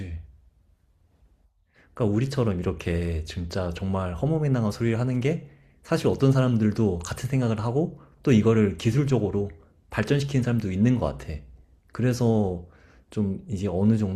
그러니까 우리처럼 이렇게 진짜 정말 허무맹랑한 소리를 하는 게 사실 어떤 사람들도 같은 생각을 하고 또 이거를 기술적으로 발전시키는 사람도 있는 것 같아. 그래서 좀 이제 어느